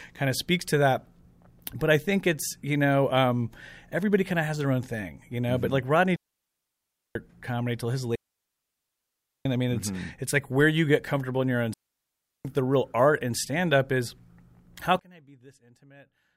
kind of speaks to that but I think it's you know um, everybody kind of has their own thing, you know. Mm-hmm. But like Rodney start comedy till his late I mean it's mm-hmm. it's like where you get comfortable in your own think the real art in stand up is how can I be this intimate